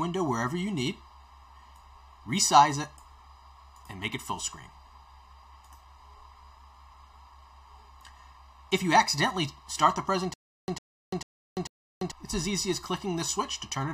window wherever you need resize it, and make it full screen. If you accidentally start the presentation it's as easy as clicking this switch to turn it